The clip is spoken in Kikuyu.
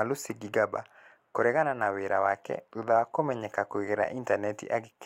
Malusi Gigaba, kũregana na wĩra wake thutha wa kũmenyeka kũgerera intaneti agĩkenia